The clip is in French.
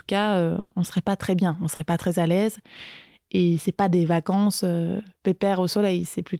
cas, euh, on serait pas très bien, on serait pas très à l'aise. Et c'est pas des vacances euh, pépères au soleil, c'est plutôt,